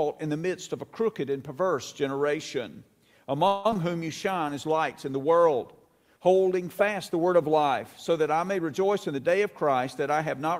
in the midst of a crooked and perverse generation, among whom you shine as lights in the world holding fast the word of life, so that I may rejoice in the day of Christ that I have not